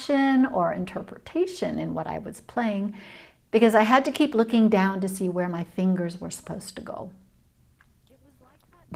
passion or interpretation in what I was playing because I had to keep looking down to see where my fingers were supposed to go.